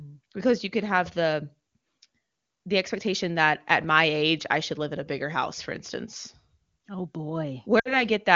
because you could have the the expectation that at my age I should live in a bigger house, for instance. Oh boy. Where get